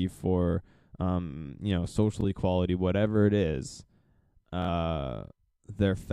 for um, you know social equality, whatever it is. Uh, they're fed